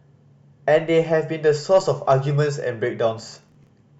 and they have been the source of arguments and break downs